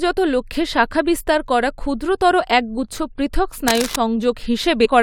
লক্ষ্যে শাখা বিস্তার করা ক্ষুদ্রতর একগুচ্ছ পৃথক স্নায়ু সংযোগ হিসেবে করা